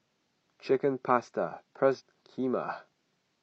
Chicken Pasta Pretzel Kheema